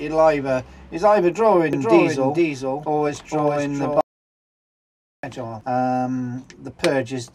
will either it's either drawing diesel or it's drawing the bio um, the purge is,